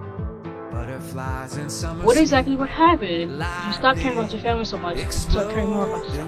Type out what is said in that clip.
What exactly what happened? You stopped caring about your family so much, you start caring more about